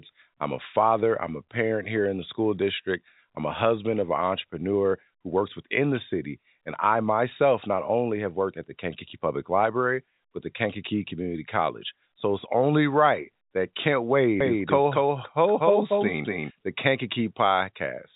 I'm a father. I'm a parent here in the school district. I'm a husband of an entrepreneur who works within the city. And I myself not only have worked at the Kankakee Public Library, but the Kankakee Community College. So it's only right that Kent Wade is co hosting the Kankakee podcast.